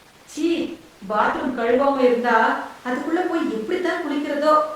ச்சீ ! பாத்ரூம் கழுவாம இருந்தா அதுக்குள்ள போய் எப்படி தான் குளிக்கிறதோ?